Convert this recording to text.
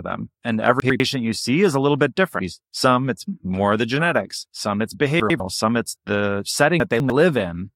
of them. And every patient you see is a little bit different. Some it's more the genetics, some it's behavioral, some it's the setting that they live in,